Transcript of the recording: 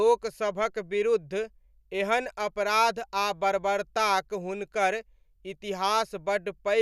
लोकसभक विरूद्ध एहन अपराध आ बर्बरताक हुनकर इतिहास बड्ड पैघ